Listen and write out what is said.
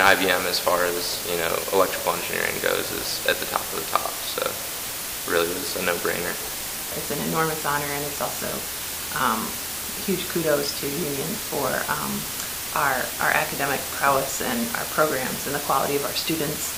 IBM, as far as you know, electrical engineering goes, is at the top of the top. So, really was a no-brainer. It's an enormous honor, and it's also um, huge kudos to Union for. Um, our, our academic prowess and our programs and the quality of our students.